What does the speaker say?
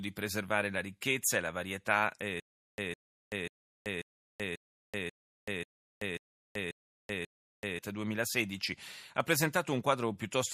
di preservare la ricchezza e la varietà eh, 2016, ha presentato un quadro piuttosto